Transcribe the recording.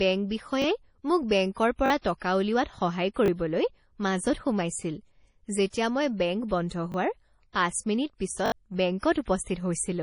Bank বিষয়াই মোক বেংকৰ পৰা টকা উলিওৱাত সহায় কৰিবলৈ মাজত সোমাইছিল যেতিয়া মই বেংক বন্ধ হোৱাৰ পাঁচ মিনিট পিছত বেংকত উপস্থিত হৈছিলো।